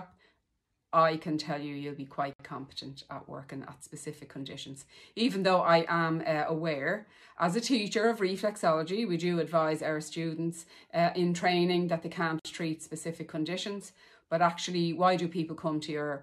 I can tell you, you'll be quite competent at working at specific conditions. Even though I am uh, aware, as a teacher of reflexology, we do advise our students uh, in training that they can't treat specific conditions. But actually, why do people come to your